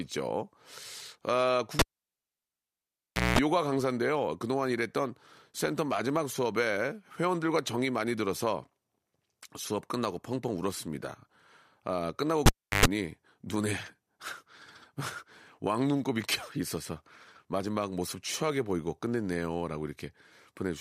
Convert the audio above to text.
있죠. 아, 요가 강사인데요. 그동안 일했던 센터 마지막 수업에 회원들과 정이 많이 들어서 수업 끝나고 펑펑 울었습니다. 아, 끝나고 보니 눈에 왕눈곱이 껴 있어서 마지막 모습 추하게 보이고 끝냈네요. 라고 이렇게